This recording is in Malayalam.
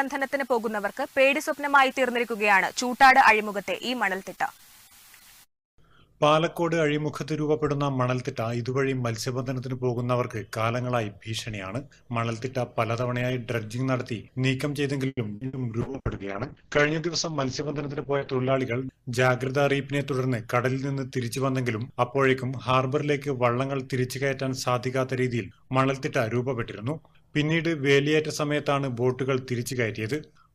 മത്സ്യബന്ധനത്തിന് പോകുന്നവർക്ക് പേടി സ്വപ്നമായി തീർന്നിരിക്കുകയാണ് ചൂട്ടാട് അഴിമുഖത്തെ ഈ മണൽത്തിട്ട പാലക്കോട് അഴിമുഖത്ത് രൂപപ്പെടുന്ന മണൽത്തിട്ട ഇതുവഴി മത്സ്യബന്ധനത്തിന് പോകുന്നവർക്ക് കാലങ്ങളായി ഭീഷണിയാണ് മണൽത്തിട്ട പലതവണയായി ഡ്രഡ്ജിംഗ് നടത്തി നീക്കം ചെയ്തെങ്കിലും വീണ്ടും രൂപപ്പെടുകയാണ് കഴിഞ്ഞ ദിവസം മത്സ്യബന്ധനത്തിന് പോയ തൊഴിലാളികൾ ജാഗ്രതാ അറിയിപ്പിനെ തുടർന്ന് കടലിൽ നിന്ന് തിരിച്ചു വന്നെങ്കിലും അപ്പോഴേക്കും ഹാർബറിലേക്ക് വള്ളങ്ങൾ തിരിച്ചു കയറ്റാൻ സാധിക്കാത്ത രീതിയിൽ മണൽത്തിട്ട രൂപപ്പെട്ടിരുന്നു പിന്നീട് വേലിയേറ്റ സമയത്താണ് ബോട്ടുകൾ തിരിച്ചു കയറ്റിയത്